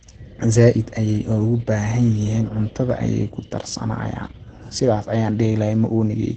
zaaid ayeey ogu baahan yihiin cuntada ayeey kudar sanayaan ,sidaas ayaan dhihi lahaa maoni geyga